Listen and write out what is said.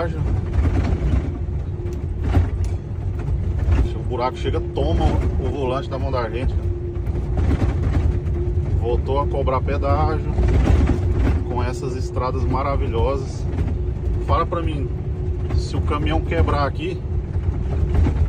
se o buraco chega, toma o volante da mão da gente. Voltou a cobrar pedágio com essas estradas maravilhosas. Fala pra mim, se o caminhão quebrar aqui,